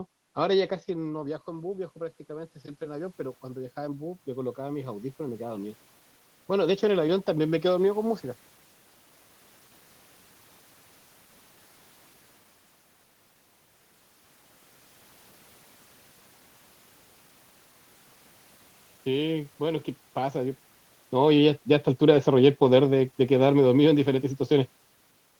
Ahora ya casi no viajo en bus, viajo prácticamente siempre en avión, pero cuando viajaba en bus, me colocaba mis audífonos y me quedaba dormido. Bueno, de hecho en el avión también me quedo dormido con música. Sí, bueno, ¿qué pasa? Yo, no, yo ya, ya a esta altura desarrollé el poder de, de quedarme dormido en diferentes situaciones.